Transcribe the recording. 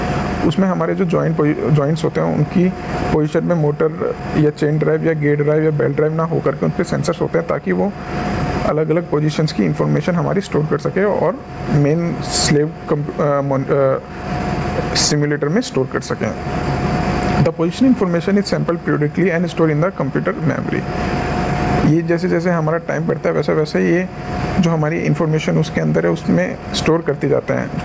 उसमें हमारे जो जॉइंट जॉइंट्स होते हैं उनकी पोजीशन में मोटर या चेन ड्राइव या गेयर ड्राइव या बेल्ट ड्राइव ना होकर के उन पर सेंसर्स होते हैं ताकि वो अलग अलग पोजीशंस की इंफॉर्मेशन हमारी स्टोर कर सके और मेन स्लेव सिमुलेटर में स्टोर कर सकें the position information is sample periodically and store in the computer memory ये जैसे जैसे हमारा टाइम बढ़ता है वैसे वैसे ये जो हमारी इन्फॉर्मेशन उसके अंदर है उसमें स्टोर करते जाते हैं